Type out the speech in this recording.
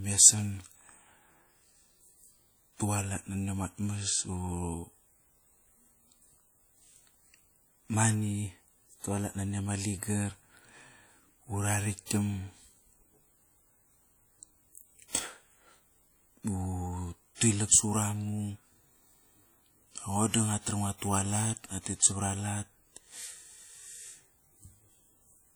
mesan utualat nani amat mas mani utualat nani ama ligar. Ura raktgam, utilak sura mung, ngo do ngu tram ngua tualat, ngua tet savar alat.